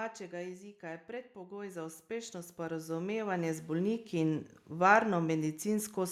domačega jezika je predpogoj za uspešno sporazumevanje z bolniki in varno medicinsko